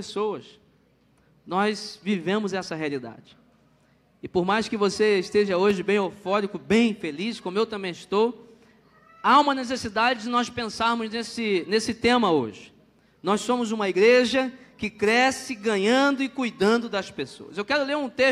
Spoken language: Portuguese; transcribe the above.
pessoas. Nós vivemos essa realidade. E por mais que você esteja hoje bem eufórico, bem feliz, como eu também estou, há uma necessidade de nós pensarmos nesse, nesse tema hoje. Nós somos uma igreja que cresce ganhando e cuidando das pessoas. Eu quero ler um texto